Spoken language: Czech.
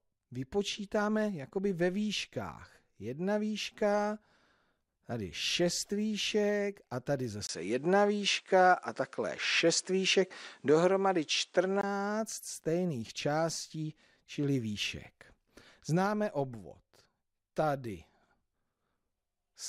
vypočítáme jakoby ve výškách. Jedna výška, tady šest výšek a tady zase jedna výška a takhle šest výšek, dohromady 14 stejných částí, čili výšek. Známe obvod. Tady